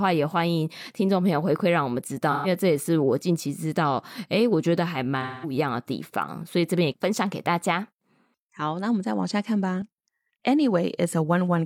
话，也欢迎听众朋友回馈，让我们知道，为这也是我近期知道，诶，我觉得还蛮一样的地方，所以这边也分享给大家。好，那我们再往下看吧。Anyway，it's a one-one